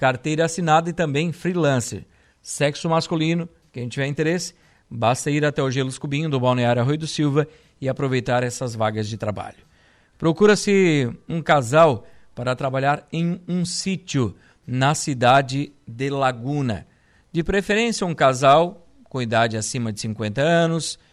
carteira assinada e também freelancer. Sexo masculino, quem tiver interesse, basta ir até o Gelos Cubinho do Balneário Rui do Silva e aproveitar essas vagas de trabalho. Procura-se um casal para trabalhar em um sítio na cidade de Laguna. De preferência, um casal com idade acima de 50 anos,